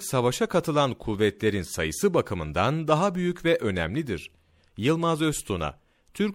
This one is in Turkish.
savaşa katılan kuvvetlerin sayısı bakımından daha büyük ve önemlidir. Yılmaz Öztuna, Türk